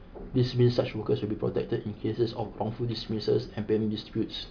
this means such workers will be protected in cases of wrongful dismissals and payment disputes